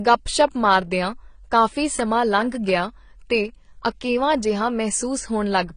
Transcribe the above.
ਗੱਪ-ਸ਼ੱਪ ਮਾਰਦੀਆਂ ਕਾਫੀ ਸਮਾਂ ਲੰਘ ਗਿਆ ਤੇ ਅਕੇਵਾਂ ਜਿਹਾ ਮਹਿਸੂਸ ਹੋਣ ਲਗ